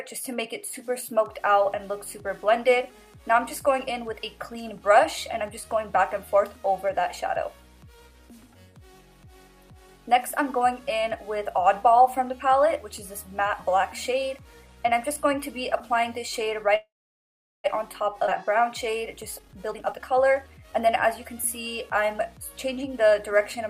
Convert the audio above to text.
just to make it super smoked out and look super blended. Now I'm just going in with a clean brush and I'm just going back and forth over that shadow. Next, I'm going in with Oddball from the palette, which is this matte black shade. And I'm just going to be applying this shade right on top that brown shade, just building up the color. And then as you can see, I'm changing the direction of